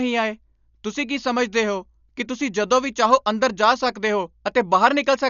ਨਹੀਂ ਆਏ? ਤੁਸੀਂ ਕੀ ਸਮਝਦੇ ਹੋ ਕੀ ਤੁਸੀਂ ਜਦੋਂ ਵੀ ਚਾਹੋ ਅੰਦਰ ਜਾ ਸਕਦੇ ਹੋ ਅਤੇ ਬਾਹਰ ਨਿਕਲ